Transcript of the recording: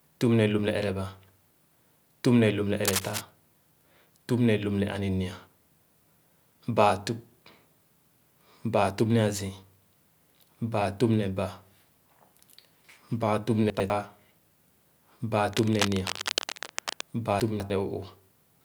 tüp ne lõp ne ereba, tüp ne lõp ne eretaa, tüp ne lõp ne aninya, baa tüp. Baa tüp ne azii, baa tüp ne baa, baa tüp ne taa, baa tüp ne nyi-a, baa tüp ne o'ooh,